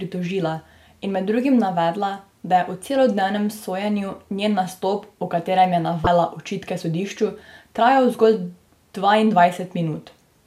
pritožila in med drugim navedla, da je v celodnevnem sojenju njen nastop, v katerem je navajala očitke sodišču, trajal zgolj dvaindvajset minut.